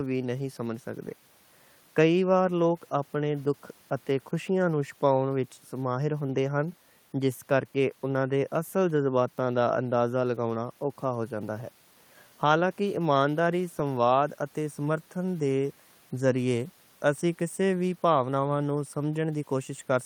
وی نہیں سمجھ سکدے۔ کئی وار لوک اپنے دکھ اتے خوشیاں نوں چھپاؤن وچ ماہر ہُندے ہن جس کرکے اوہناں دے اصل جذباتاں دا اندازہ لگاؤنا اوکھا ہو جاندا ہے۔ حالانکہ ایمان داری، سنواد اتے سمرتھن دے ذریعے، اسیں کِسے وی پاونواں نوں سمجھڻ دی کوشش کر